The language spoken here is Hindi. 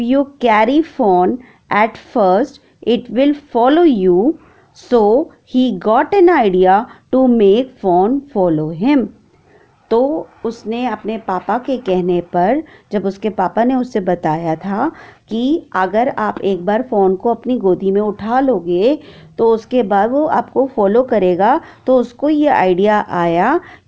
you carry fawn at first it will follow you so he got an idea to make fawn follow him तो उसने अपने पापा के कहने पर जब उसके पापा ने उसे बताया था कि अगर आप एक बार फ़ोन को अपनी गोदी में उठा लोगे तो उसके बाद वो आपको फॉलो करेगा तो उसको ये आइडिया आया